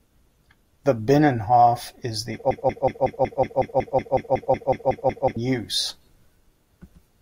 The Binnenhof is the use.